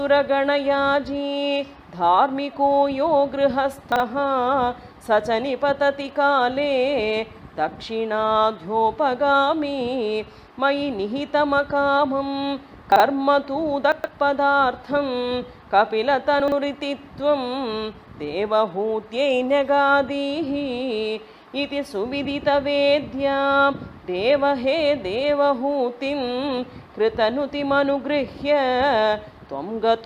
पितृसुरगणयाजी धार्मिको यो गृहस्थः निपतति काले दक्षिणाध्योपगामी मयि निहितमकामम् कर्म कपिलतनुरिति कपिलतनुरितित्वं देवहूत्यै न्यगादीः इति सुविदितवेद्या देवहे देवहूतिं कृतनुतिमनुगृह्य त्वं गतो